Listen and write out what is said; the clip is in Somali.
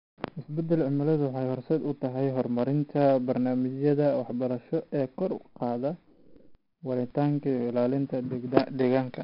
Isbeddelka cimiladu waxay horseed u tahay horumarinta barnaamijyada waxbarasho ee kor u qaadaya waaritaanka iyo ilaalinta deegaanka.